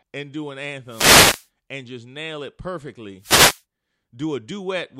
and do an anthem and just nail it perfectly. Do a duet